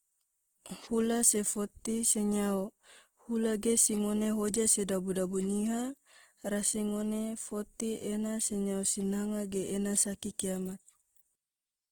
hula se foti senyao, hula ge se ngone hoja sedabu dabu nyiha rasi ngone foti ena senyao sinanga geena saki kiamat.